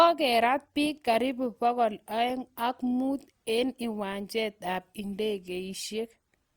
kokerat bik karibu pokol Ang mut eng iwanjet ap indegeishek